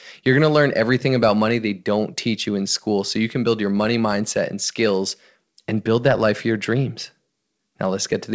You're going to learn everything about money they don't teach you in school so you can build your money mindset and skills and build that life of your dreams. Now, let's get to